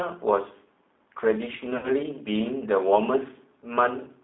was traditionally been the warmest month